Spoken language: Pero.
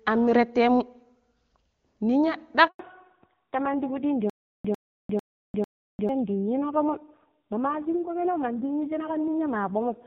an muratemu ninya dakam ta mandi fudi ndang weshen dang yino tomon mama shunko peleu mandang yu shene kanninya ma kpomon